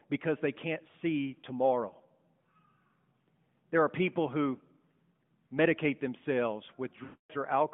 because they can't see tomorrow. There are people who medicate themselves with drugs or